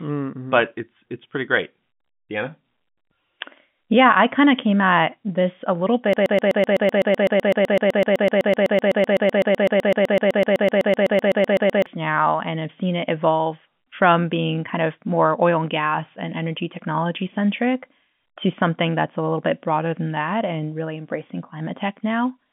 mm-hmm. but it's it's pretty great. Deanna. Yeah, I kind of came at this a little bit years now and I've seen it evolve from being kind of more oil and gas and energy technology centric to something that's a little bit broader than that and really embracing climate tech now.